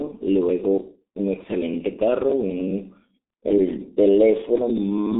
luego un excelente carro, un, el teléfono más